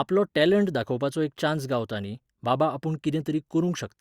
आपलो टॅलंट दाखोवपाचो एक चान्स गावता न्ही, बाबा आपूण कितें तरी करूंक शकता